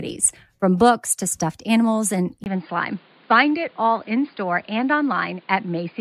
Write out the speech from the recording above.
goodies, from books to stuffed animals and even slime. Find it all in store and online at